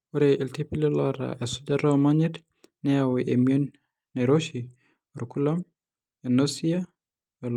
Ore iltipilit oata esujata oomonyit neyau emion nairoshi orkulam, enausea,